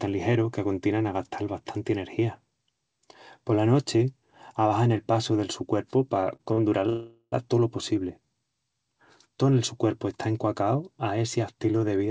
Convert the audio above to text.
tan ligeru qu'acontinan a gastal bastanti energía. Pola nochi, abaxan el passu del su cuerpu pa condurá-la tolo possibli. Tó nel su cuerpu está enquacau a essi astilu de vida